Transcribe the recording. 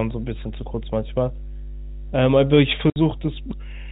schon so ein bisschen zu kurz manchmal. Ähm, aber ich versuche das.